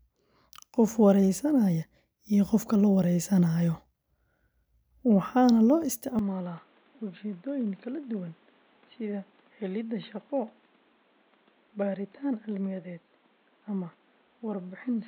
qof waraysanaya iyo qof la wareysanayo, waxaana loo isticmaalaa ujeeddooyin kala duwan sida helidda shaqo, baaritaan cilmiyeed, ama warbixin